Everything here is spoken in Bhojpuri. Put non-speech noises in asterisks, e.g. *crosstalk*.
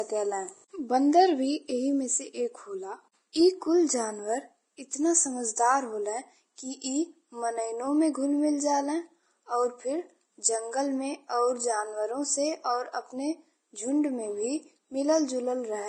सकेले। *hesitation* बंदर भी एह में से एक होला। ए कुल जनवर अइतना समझदार होले कि ए मानइनों में घुल मिली जाले और फिर जंगल में और जनवरों से और अपने झुंड में भी मिलल जुलल